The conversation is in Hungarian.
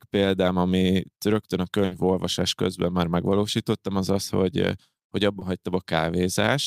példám, ami rögtön a könyv olvasás közben már megvalósítottam, az az, hogy, hogy abba hagytam a kávézást,